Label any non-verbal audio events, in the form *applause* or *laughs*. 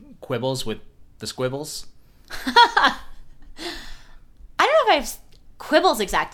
quibbles with the squibbles? *laughs* I don't know if I have quibbles exactly.